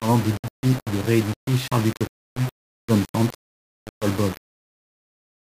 cependant d'éditer et de rééditer Charles Bukowski, John Fante et Paul Bowles.